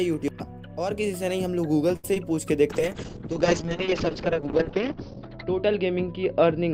YouTube और किसी से नहीं हम लोग गूगल से ही पूछ के देखते हैं तो गाइज मैंने ये सर्च करा गूगल पे टोटल गेमिंग की अर्निंग